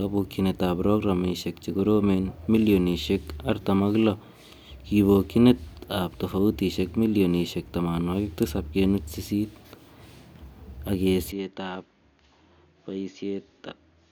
kabokyinet ap programisiek chekoroomen milionisiek 46, kibokyinet ap tofutisiek milionisiek 7.8 ak eesiet ap paisiet